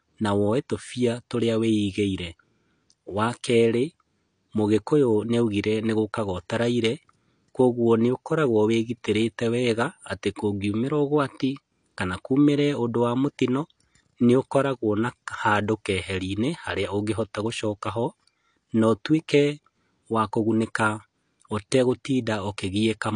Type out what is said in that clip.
na woe tũbia tũrĩa wĩigĩire. Wa kerĩ, mũgĩkũyũ nĩ augire nĩgũkaga ũtaraire, kũoguo nĩ ũkoragwo wĩgitĩrĩte wega, atĩ kũngiumĩra ũgwati kana kũmĩre ũndũ wa mũtino nĩũkoragwo na handũ keherinĩ harĩa ũngĩhota gũcoka ho no ũtwĩke wa kũgunĩka ũtegũtinda ũkĩgiaka